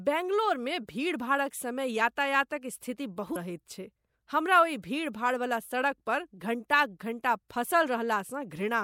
बैंगलोरमे भीड़भाड़क समय यातायातक स्थिति बहुत रहैत छै। हमरा ओहि भीड़भाड़ बला सड़क पर घण्टाक घण्टा फँसल रहलासँ घृणा